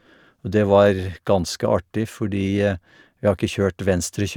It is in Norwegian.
Og det var ganske artig fordi vi har ikke kjørt venstrekjøring